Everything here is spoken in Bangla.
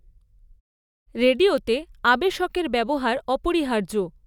রেডিওতে আবেশকের ব্যবহার অপরিহার্য।